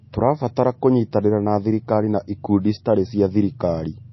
Tũrabatara kũnyitanĩra na thirikari na ikundi citarĩ cia gĩthirikari.